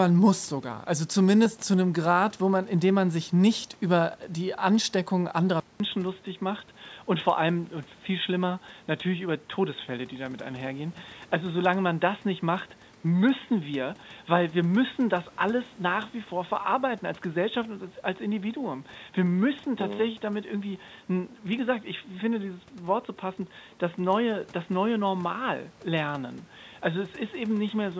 man muss sogar. Also zumindest zu einem Grad, wo man, indem man sich nicht über die Ansteckung anderer Menschen lustig macht und vor allem, und viel schlimmer, natürlich über Todesfälle, die damit einhergehen. Also solange man das nicht macht, müssen wir, weil wir müssen das alles nach wie vor verarbeiten als Gesellschaft und als, als Individuum. Wir müssen mhm. tatsächlich damit irgendwie, wie gesagt, ich finde dieses Wort so passend, das neue, das neue Normal lernen. Also es ist eben nicht mehr so